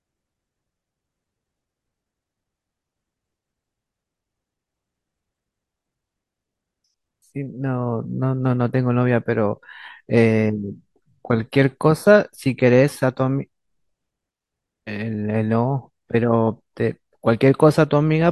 Sí, no, no, no, no tengo novia, pero eh, cualquier cosa, si querés, a tu, ami- El- el no, pero te- cualquier cosa tu amiga